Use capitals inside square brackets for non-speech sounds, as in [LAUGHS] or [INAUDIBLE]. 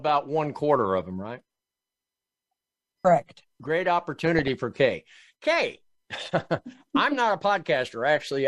about one quarter of them, right? Correct. Great opportunity for Kay. Kay, [LAUGHS] I'm not a podcaster, actually.